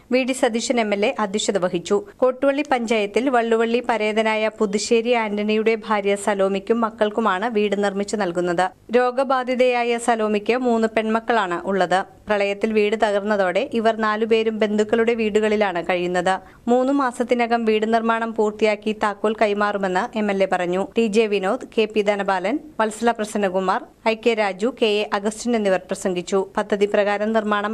V D Satheesan M L A അധ്യക്ഷത വഹിച്ചു കോട്ടുവള്ളി പഞ്ചായത്തിൽ വള്ളുവള്ളി പരേതനായ പുതുശ്ശേരി ആന്റണിയുടെ ഭാര്യ സലോമിക്കും മക്കൾക്കുമാണ് വീട് നിർമ്മിച്ചു നൽകുന്നത് രോഗബാധിതയായ സലോമിക്ക് മൂന്ന് പെൺമക്കളാണ് ഉള്ളത് പ്രളയത്തിൽ വീട് തകർന്നതോടെ ഇവർ നാലുപേരും ബന്ധുക്കളുടെ വീടുകളിലാണ് കഴിയുന്നത് മൂന്ന് മാസത്തിനകം വീട് നിർമ്മാണം പൂർത്തിയാക്കി താക്കോൽ കൈമാറുമെന്ന് എം എൽ എ പറഞ്ഞു T J Vinod K P Dhanabalan Vatsala Prasannakumar I K Raju K A Augustine എന്നിവർ പ്രസംഗിച്ചു പദ്ധതി പ്രകാരം നിർമ്മാണം